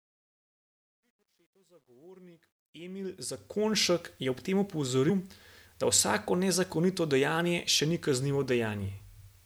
Drugi Goršetov zagovornik, Emil Zakonjšek, je ob tem opozoril, da vsako nezakonito dejanje še ni kaznivo dejanje.